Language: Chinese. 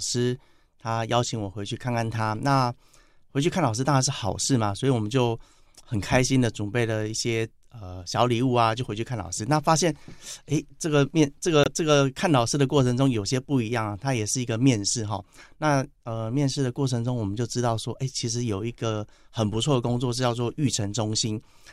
师他邀请我回去看看他。那回去看老师当然是好事嘛，所以我们就很开心的准备了一些呃小礼物啊，就回去看老师。那发现，哎，这个面这个这个看老师的过程中有些不一样，他也是一个面试哈。那呃面试的过程中，我们就知道说，哎，其实有一个很不错的工作是叫做育成中心。